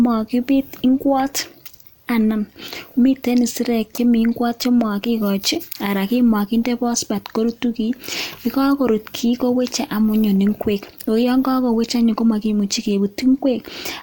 makibit nguot anan miten isirek chemi ngwot chemakikochi anan kimakinde phospate korutu kii yekakorut kii koweche amu nyone ngwek akoyo kakowech anyun komakimuchoi kebut ngwek